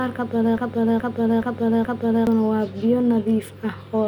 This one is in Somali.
dalagyada waa biyo nadiif ah oo